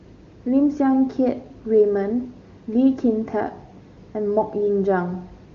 Lim Siang Keat Raymond Lee Kin Tat and MoK Ying Jang